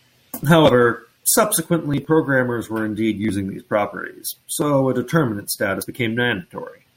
However, subsequently programmers were indeed using these properties, so a determinate status became mandatory.